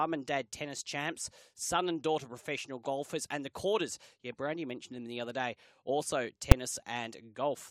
mum and dad tennis champs, son and daughter professional golfers, and the Kordas. Yeah, Brandy mentioned them the other day. Also, tennis and golf.